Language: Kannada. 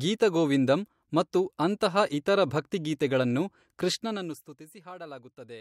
ಗೀತ ಗೋವಿಂದಂ ಮತ್ತು ಅಂತಹ ಇತರ ಭಕ್ತಿಗೀತೆಗಳನ್ನು ಕೃಷ್ಣನನ್ನು ಸ್ತುತಿಸಿ ಹಾಡಲಾಗುತ್ತದೆ.